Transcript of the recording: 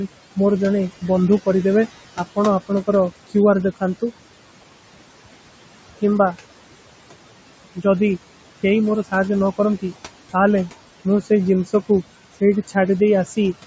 ମୁର ଜଣେ ବଂଦୁ। କରିଦେଵେ ଆପନୋ ଆପନୋ କରୋ କିଯୋ ଆର୍ଜ ଖାନତୁ କିଂବା। ଜଦୀ କେହୀ ମୁର ସାଜ ନୌ କରଂତୀ ତାଲେ ମୁଝେ ଜିନସକୋ ସେଡ। ଚାଡଦେ ଆସୀ